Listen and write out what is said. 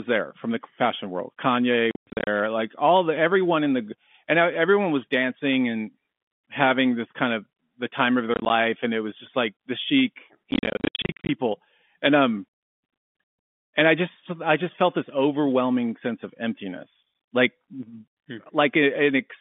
there from the fashion world. Kanye was there, like all the everyone in the and I, uh, everyone was dancing and having this kind of the time of their life, and it was just like the chic, you know, the chic people, and um, and I just I just felt this overwhelming sense of emptiness, like mm-hmm. like an ex,